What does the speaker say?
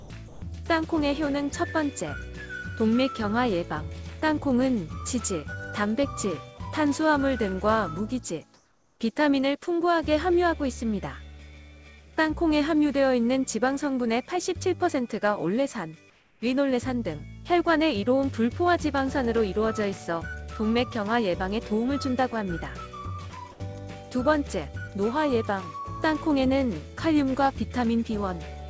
땅콩의 효능 첫 번째. 동맥 경화 예방. 땅콩은 지질, 단백질, 탄수화물 등과 무기질, 비타민을 풍부하게 함유하고 있습니다. 땅콩에 함유되어 있는 지방 성분의 87%가 올레산, 리놀레산 등혈관의 이로운 불포화 지방산으로 이루어져 있어 동맥 경화 예방에 도움을 준다고 합니다. 두 번째, 노화 예방. 땅콩에는 칼륨과 비타민 B1,